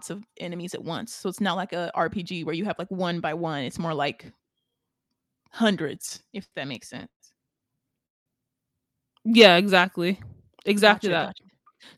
of enemies at once so it's not like a rpg where you have like one by one it's more like hundreds if that makes sense yeah, exactly. Exactly gotcha, that. Gotcha.